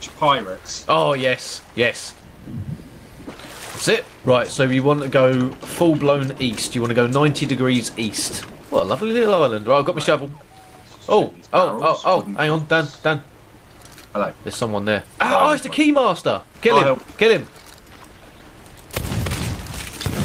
pirates. Oh, yes, yes. That's it. Right, so you want to go full-blown east. You want to go 90 degrees east. What a lovely little island. Right, I've got my shovel. Oh, oh, oh, oh, hang on, Dan, Dan. Hello. There's someone there. Oh, oh it's the Keymaster. Kill him, kill him.